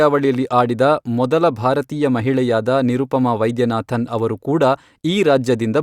ಪಂದ್ಯಾವಳಿಯಲ್ಲಿ ಆಡಿದ ಮೊದಲ ಭಾರತೀಯ ಮಹಿಳೆಯಾದ ನಿರುಪಮಾ ವೈದ್ಯನಾಥನ್ ಅವರು ಕೂಡ ಈ ರಾಜ್ಯದಿಂದ